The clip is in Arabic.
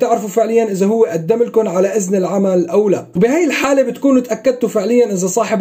وبتعرفوا فعليا اذا هو قدم لكم على اذن العمل او لا وبهي الحاله بتكونوا تاكدتوا فعليا اذا صاحب